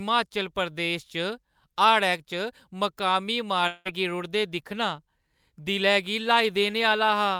हिमाचल प्रदेश च हाड़ै च मकामी अमारतें गी रुढ़दे दिक्खना दिलै गी ल्हाई देने आह्‌ला हा।